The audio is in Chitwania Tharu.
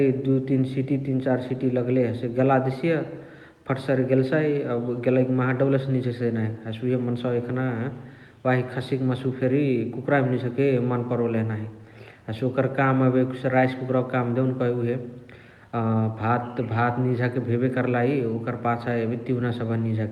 दुइ तीन सिटी तीन चार सिटी लगले हसे गलादेसिय । फटसरे गल्साइ, गलइकी माहा डौलसे निझेसै नाही । हसे उहे मन्सावा एखाने वाही खसिक मासुवा फेरी कुकरावै मा निझाके मन परोलही नाही । हसे ओकरा काम एबे राइस कुकरावक काम एबे देउनकही एबे उहे भात भात निझके भेबे कर्लाई ओकर पाछा एबे तिउना सबह निझके